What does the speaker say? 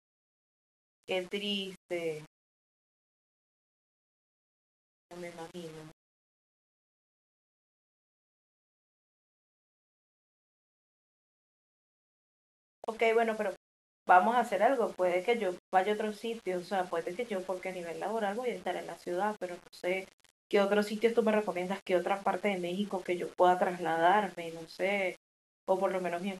Qué triste, no me imagino. Ok, bueno, pero vamos a hacer algo. Puede que yo vaya a otro sitio, o sea, puede que yo, porque a nivel laboral voy a estar en la ciudad, pero no sé qué otros sitios tú me recomiendas, qué otra parte de México que yo pueda trasladarme, no sé, o por lo menos mi